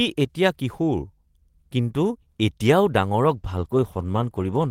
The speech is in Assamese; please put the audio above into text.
এতিয়া কিশোৰ, কিন্তু এতিয়াও ডাঙৰক ভালকৈ সন্মান কৰিব